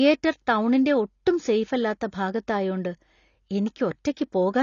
theatre ടൗണിന്‍റെ ഒട്ടും safe അല്ലാത്ത ഭാഗത്തായോണ്ട് എനിക്ക് ഒറ്റയ്ക്ക് പോകാൻ